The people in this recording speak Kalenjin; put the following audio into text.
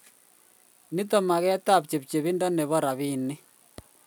mto maget ab chepchepindo nebo rabinik